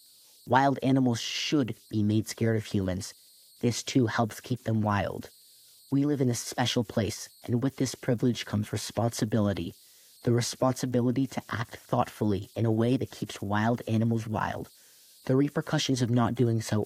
Wild animals should be made scared of humans this too helps keep them wild. We live in a special place, and with this privilege comes responsibility the responsibility to act thoughtfully in a way that keeps wild animals wild. The repercussions of not doing so